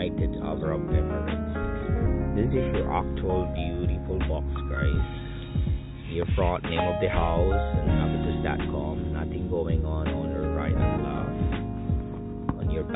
United Arab Emirates this is your actual beautiful box guys your front name of the house and abacus.com nothing going on on your right and left on your